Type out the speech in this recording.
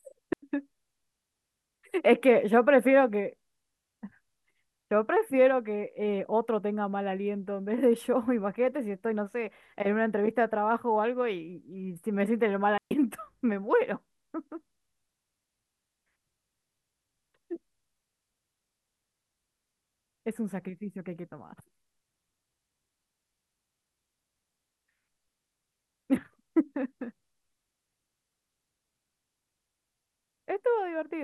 Es que yo prefiero que, yo prefiero que eh, otro tenga mal aliento en vez de yo. Imagínate si estoy, no sé, en una entrevista de trabajo o algo y, y si me sienten el mal aliento, me muero. Es un sacrificio que hay que tomar. Estuvo divertido.